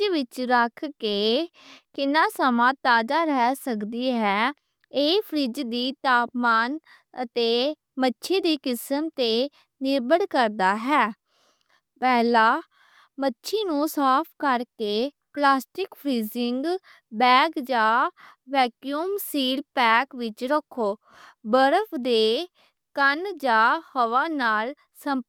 وِچ رکھ کے کِنّہ سمہ تازہ رہ سکدی ہے، ایہ فریزر دے ٹیمپریچر اتے مچھلی دی قسم تے نربھر کردا ہے۔ پہلا، مچھلی نوں صاف کرکے پلاسٹک فریزنگ بیگ جا ویکیوم سیلڈ پیک وِچ رکھو۔ برف دے کان جا ہوا نال